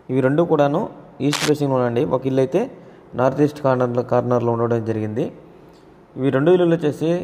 ఇవి రెండు కూడాను ఈస్ట్ ఫేసింగ్లో ఉన్నాయండి ఒక ఇల్లు అయితే నార్త్ ఈస్ట్ కార్నర్లో కార్నర్లో ఉండడం జరిగింది ఇవి రెండు ఇల్లులు వచ్చేసి